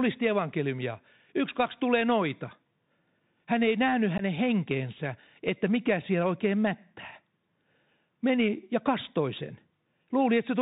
Julisti evankeliumia. Yksi, kaksi tulee noita. Hän ei nähnyt hänen henkeensä, että mikä siellä oikein mättää. Meni ja kastoi sen. Luuli, että se